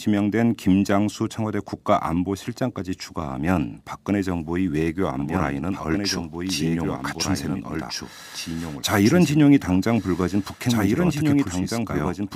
지명된 김장수 청와대 국가안보실장까지 추가하면 박근혜 정부의 외교 안보 라인은 얼추 진용을 갖춘 셈입니다. 자, 이런 진영이 당장 불거진 북핵 문제를 어떻게 풀 수 있을까요?